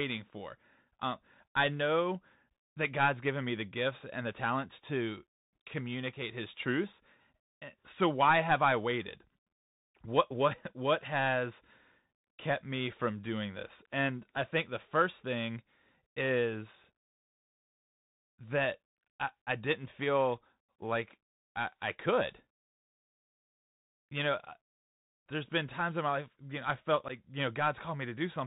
waiting for? Um, I know that God's given me the gifts and the talents to communicate His truths, eh, so why have I waited? What what what has kept me from doing this? And I think the first thing is that I, I didn't feel like I, I could you know, there's been times in my life, you know, I felt like, you know, God's called me to do